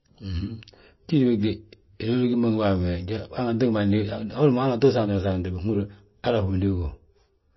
Jíli bég dé, hinoni gimmo ngi bàabégde jé han ganti gimandi gi, holi mo hanganti usaanti mo saante binhύra hala ahondi go.